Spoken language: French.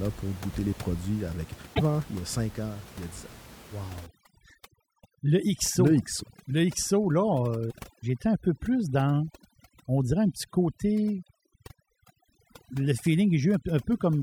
là pour goûter les produits avec d'avant, il y a cinq ans, il y a dix ans. Wow. Le XO. Le XO. Le XO, là, euh, j'étais un peu plus dans, on dirait, un petit côté. Le feeling que j'ai un, peu comme.